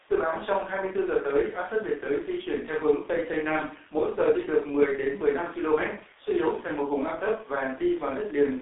Dự báo trong 24 giờ tới, áp thấp nhiệt đới di chuyển theo hướng Tây Tây Nam, mỗi giờ đi được 10 đến 15 km, suy yếu thành một vùng áp thấp và đi vào đất liền